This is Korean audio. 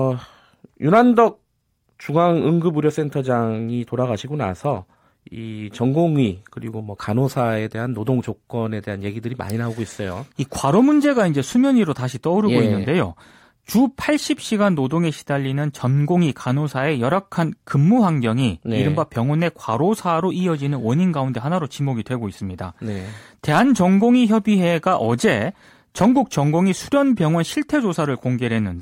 윤한덕 중앙응급의료센터장이 돌아가시고 나서 이 전공의 그리고 뭐 간호사에 대한 노동 조건에 대한 얘기들이 많이 나오고 있어요. 이 과로 문제가 이제 수면 위로 다시 떠오르고 예. 있는데요. 주 80시간 노동에 시달리는 전공의 간호사의 열악한 근무 환경이 네. 이른바 병원의 과로사로 이어지는 원인 가운데 하나로 지목이 되고 있습니다. 네. 대한전공의 협의회가 어제 전국 전공의 수련 병원 실태 조사를 공개를 했는데